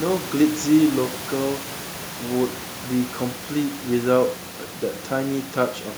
no glitzy locale would be complete without A the tiny touch of